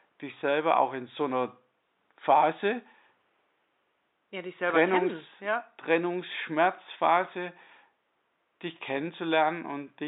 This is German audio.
dich selber auch in so einer Phase, ja, Trennungs-, ja. Trennungsschmerzphase, dich kennenzulernen und